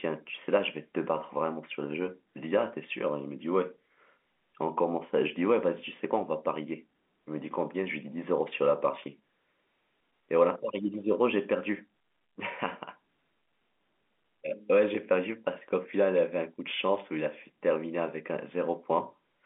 tiens, tu sais là, je vais te battre vraiment sur le jeu. Je lui dis, ah, t'es sûr? Il me dit, ouais. On commence à... Je dis, ouais, vas-y, tu sais quoi, on va parier. Il me dit combien? Je lui dis 10 euros sur la partie. Et on a parié 10 euros, j'ai perdu. Euh, Ouais, j'ai perdu parce qu'au final, il avait un coup de chance où il a fait terminer avec un zéro point.